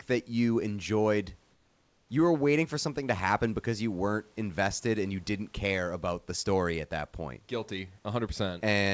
that you enjoyed. You were waiting for something to happen because you weren't invested and you didn't care about the story at that point. Guilty, 100%. And